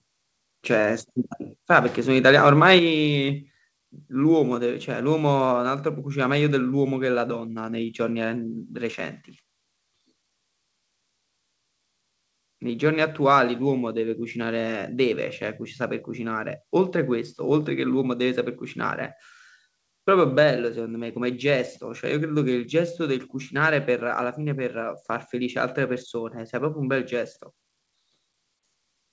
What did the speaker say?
cioè, sa perché sono italiano. Ormai l'uomo deve, cioè l'uomo, un altro cucina meglio dell'uomo che la donna nei giorni eh, recenti. Nei giorni attuali l'uomo deve cucinare, deve, cioè, cu- saper cucinare. Oltre questo, oltre che l'uomo deve saper cucinare, proprio bello secondo me come gesto, cioè io credo che il gesto del cucinare per, alla fine per far felice altre persone sia proprio un bel gesto.